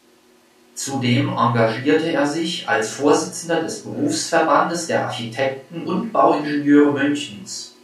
Zudem engagierte er sich als Vorsitzender des Berufsverbandes der Architekten und Bauingenieure Münchens.